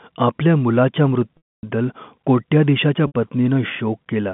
आपल्या मुलाच्या मृत्यूबद्दल कोट्याधीशाच्या पत्नीनं शोक केला.